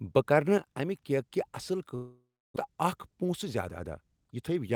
بہٕ کرٕ نہٕ امہ کیک کہ اصل قۭمتہٕ کھوتہٕ اکھ پونٛسہٕ زیادٕ ادا۔ یہ تھٲیِو یاد!